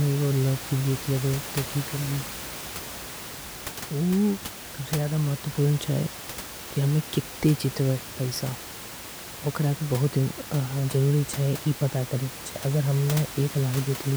वो लाग जीत लेगा तो थीक है वो। सबसे यादा महतुपूर्ण चाहिए कि हमें कित्ते। जीत लेगा पैसा वो क्राइपे बहुत ज़रूरी चाहिए। यी पता करें अगर हमें एक लाग जीत